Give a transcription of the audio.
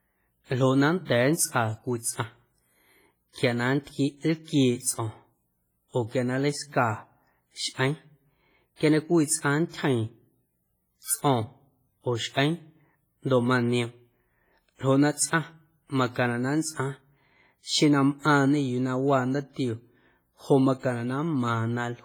Ljoꞌ na nnda̱a̱ nntsꞌaa cwii tsꞌaⁿ quia na ntquieꞌ nlquieeꞌ tsꞌo̱o̱ⁿ oo quia na nleiscaa xꞌeeⁿ quia na cwii tsꞌaⁿ nntyjeeⁿ tsꞌo̱o̱ⁿ oo xꞌeeⁿ ndoꞌ manioom ljoꞌ na tsꞌaⁿ macaⁿnaꞌ na nntsꞌaaⁿ xeⁿ na mꞌaaⁿñe yuu na mꞌaaⁿ ndaatioo joꞌ macaⁿnaꞌ na nmaaⁿ na